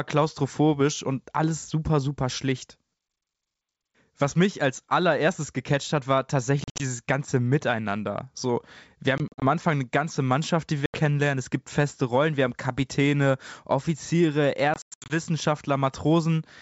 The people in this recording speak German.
klaustrophobisch und alles super, super schlicht. Was mich als allererstes gecatcht hat, war tatsächlich dieses ganze Miteinander. So, wir haben am Anfang eine ganze Mannschaft, die wir kennenlernen. Es gibt feste Rollen. Wir haben Kapitäne, Offiziere, Ärzte, Wissenschaftler, Matrosen.